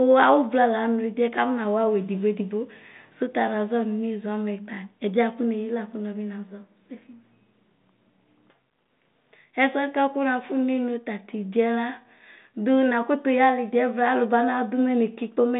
awa vla la nʋ idiɛ kaƒɔ nawawʋ edigbo edigbo sʋta nazɔ nʋ niʒɔ amɛta ɛdiɛ bʋakʋ neyi lakʋ nazɔsɛ ɛsɛ akakʋ naƒʋnʋ ninʋ tatidiɛ la dʋ nakʋtʋ ya alidiɛvla alu banadʋ mɛ nekikpomɛ